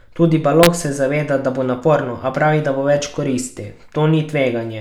Tudi Baloh se zaveda, da bo naporno, a pravi, da bo več koristi: "To ni tveganje.